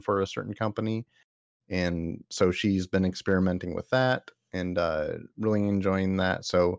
for a certain company and so she's been experimenting with that and uh, really enjoying that so